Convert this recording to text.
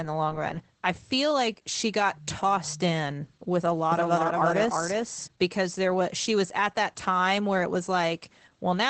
in the long run, I feel like she got tossed in with a lot of other artists because there was she was at that time where it was like, well, now